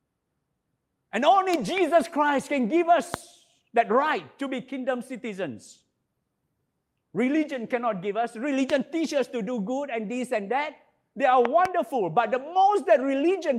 And only Jesus Christ can give us that right to be kingdom citizens. Religion cannot give us. Religion teaches us to do good and this and that. They are wonderful. But the most that religion